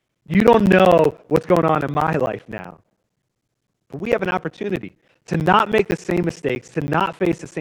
You don't know what's going on in my life now. But we have an opportunity to not make the same mistakes, to not face the same